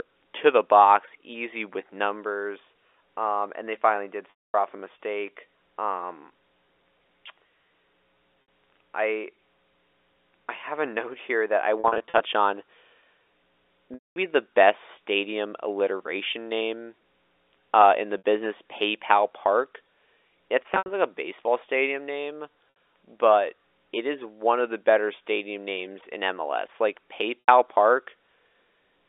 to the box, easy with numbers. Um, and they finally did off a mistake. Um, I I have a note here that I want to touch on. Maybe the best stadium alliteration name uh, in the business, PayPal Park. It sounds like a baseball stadium name, but it is one of the better stadium names in MLS. Like PayPal Park.